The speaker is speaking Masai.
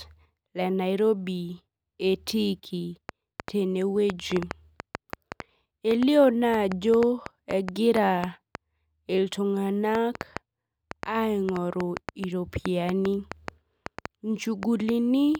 le nairobi etiiki tenewueji elio naa ajo egira ltunganak aingoru ropiyani